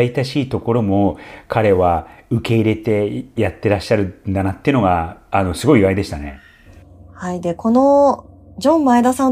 々しいところも彼は受け入れてやってらっしゃるんだなっていうのがあのすごい意外でしたね。はい、でこのジョン前田さん